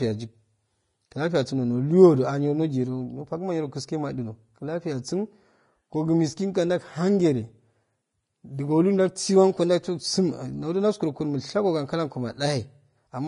jik clafiyasin ju nolayoju niro nojiye jo faguma nirokiske majijc clatiyasun go ginmiskinga jak han go-reju golu jak si wanko jag toksim a nodo nas kuroko milshagoga ankalanko ma jaye amma